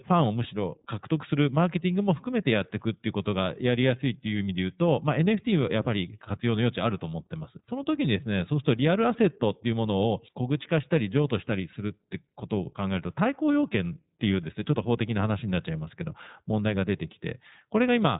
ファンをむしろ獲得するマーケティングも含めてやっていくっていうことがやりやすいっていう意味で言うと、まあ、NFT はやっぱり活用の余地あると思ってます。その時にですね、そうするとリアルアセットっていうものを小口化したり譲渡したりするってことを考えると対抗要件っていうですね、ちょっと法的な話になっちゃいますけど、問題が出てきて、これが今、